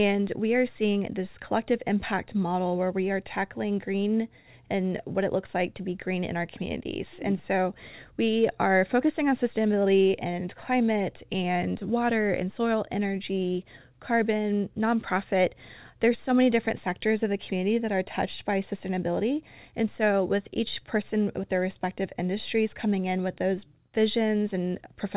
And we are seeing this collective impact model where we are tackling green and what it looks like to be green in our communities. And so we are focusing on sustainability and climate and water and soil energy, carbon, nonprofit. There's so many different sectors of the community that are touched by sustainability. And so, with each person with their respective industries coming in with those visions and